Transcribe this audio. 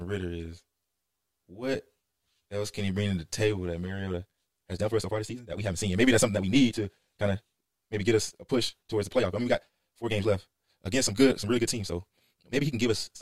Ridder is what else can he bring to the table that Mariota has done for us so far this season that we haven't seen, and maybe that's something that we need to kind of maybe get us a push towards the playoff. I mean, we got four games left against some good, some really good teams. So maybe he can give us